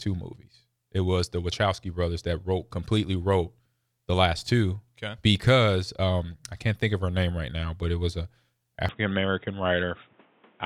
two movies. It was the Wachowski brothers that wrote completely wrote the last two okay. because um, I can't think of her name right now, but it was a African American writer